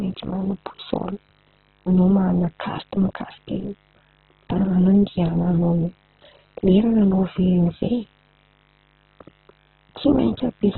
maintsy man̈ana bosôly, en̈ao man̈ana karity makasika in̈y tan̈àna andian̈anao in̈y, leran̈y an̈ao very amizay tsy maintsy